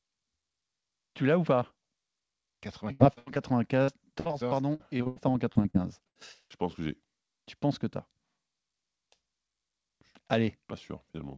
Tu l'as ou pas Draft en 95, 14, pardon, et All-Star en 95. Je pense que j'ai. Tu penses que t'as Allez. Pas sûr, finalement,